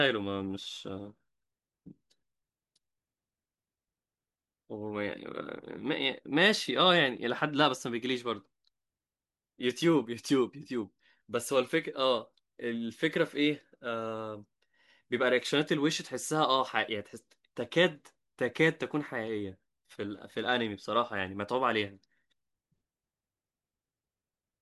شايله ما مش وما- ما- ماشي اه يعني الى حد لا بس ما بيجيليش برضه يوتيوب يوتيوب يوتيوب بس هو الفكرة اه الفكرة في ايه آه بيبقى رياكشنات الوش تحسها اه حقيقية يعني تحس تكاد تكاد تكون حقيقية في ال... في الانمي بصراحة يعني متعوب عليها